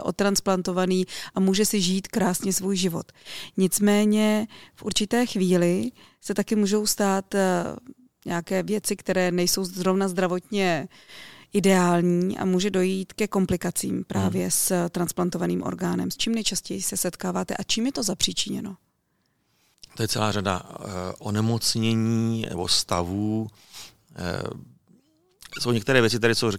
otransplantovaný a může si žít krásně svůj život. Nicméně v určité chvíli se taky můžou stát eh, nějaké věci, které nejsou zrovna zdravotně ideální a může dojít ke komplikacím právě hmm. s transplantovaným orgánem. S čím nejčastěji se setkáváte a čím je to zapříčiněno? To je celá řada eh, onemocnění nebo stavů, Eh, jsou některé věci, které jsou,